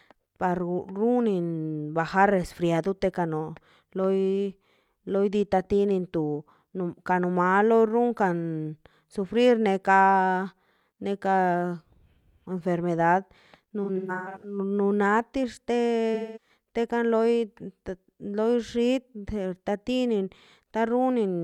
runin bajar resfriado tekano loi di ta ti nintu ka nu malo runkan sufrir mela neka enfermedad nuna nudatixte te kan loi loi xid dettatini ta runin